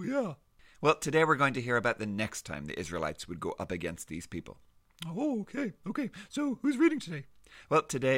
yeah. Well, today we're going to hear about the next time the Israelites would go up against these people. Oh, okay, okay. So who's reading today? Well, today